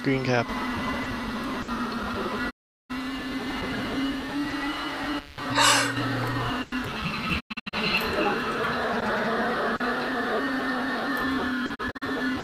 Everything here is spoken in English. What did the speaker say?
screen cap.